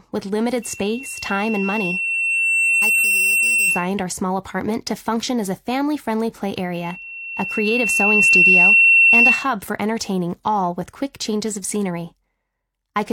with limited space, time, and money. I creatively designed our small apartment to function as a family friendly play area, a creative sewing studio, and a hub for entertaining, all with quick changes of scenery. I could